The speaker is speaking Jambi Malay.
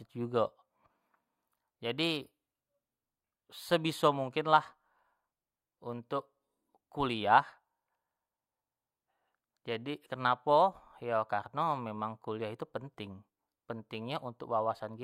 jugo, jadi sebiso mungkin lah untuk kuliah, jadi kenapo, iyo kareno memang kuliah itu penting, pentingnyo untuk wawasan